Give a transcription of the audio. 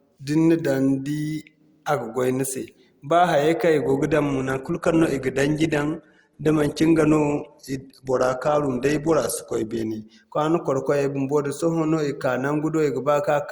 da ni na daŋ ni di a ga gway ni se. Ba hayay kaŋ i go ga daŋ mo naŋkul kaŋ i ga daŋji daŋ, da manci ɲga mo bora kaarum bora si koy beene. Kwano kar koyay bumbo da da sohõ no i ka naŋgu do i ga ba ka